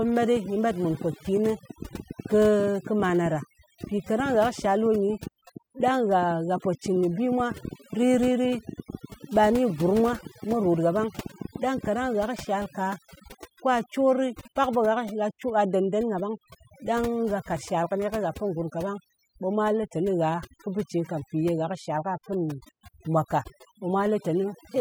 met nyɨ met mùn mpòkinɨ, kɨ kɨ mana ɗa. Mpì kaɗang gha kɨ shal ɗo nyi, ɗang ghà, gha pò cɨn kɨ bi mwa rit-rit di, ɓa ni gurm mwa ròt gha ɓang. Ɗang kaɗang gha kɨ shal ka, kwa cori, pak ɓe gha kɨ, gha dèn-den kaɓang, ɗang gha kɨ shal kɨni kɨ gha pɨn ngurm kaɓang, ɓe mwa lɨ te gha, gah kɨ bɨ ce ka. Mpì ye gha kɨ shal ka pɨn mwa ka, ɓe mwa lɨ te, hei,